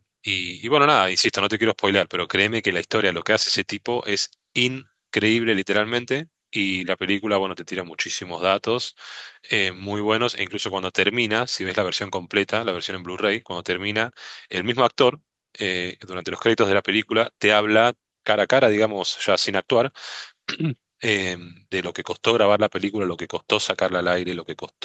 y, y bueno, nada, insisto, no te quiero spoilear, pero créeme que la historia, lo que hace ese tipo es increíble literalmente. Y la película, bueno, te tira muchísimos datos eh, muy buenos. E incluso cuando termina, si ves la versión completa, la versión en Blu-ray, cuando termina, el mismo actor, eh, durante los créditos de la película, te habla cara a cara, digamos, ya sin actuar eh, de lo que costó grabar la película, lo que costó sacarla al aire, lo que costó,